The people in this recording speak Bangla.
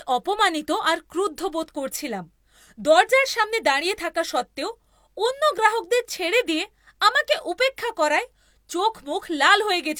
অপমানিত আর ক্রুদ্ধ বোধ করছিলাম, দরজার সামনে দাঁড়িয়ে থাকা সত্ত্বেও অন্য গ্রাহকদের ছেড়ে দিয়ে আমাকে উপেক্ষা করায় চোখমুখ লাল হয়ে